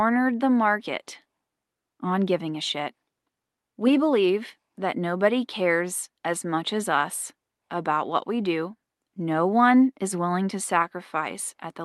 cornered the market on giving a shit. We believe that nobody cares as much as us about what we do. No one is willing to sacrifice at the